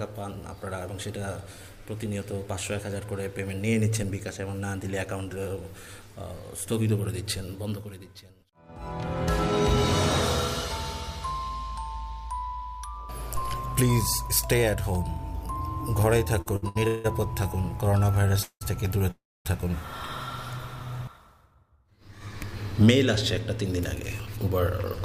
পান আপনারা এবং সেটা প্রতিনিয়ত পাঁচশো এক হাজার করে পেমেন্ট নিয়ে নিচ্ছেন বিকাশ এবং না দিলে অ্যাকাউন্ট স্থগিত করে দিচ্ছেন বন্ধ করে দিচ্ছেন প্লিজ স্টে অ্যাট হোম ঘরেই থাকুন নিরাপদ থাকুন করোনা ভাইরাস থেকে দূরে থাকুন মেল আসছে একটা তিন দিন আগে উবার